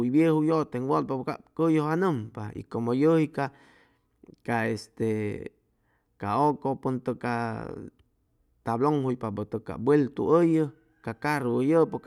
hʉy vieju yʉte jeŋ wʉtpa cap cʉ yʉjpa nʉmpa como yʉji ca ca este ca ʉcʉpʉntʉg ca tablon jupapʉ tʉg cap vueltu ʉllʉ ca carru ʉllʉpʉ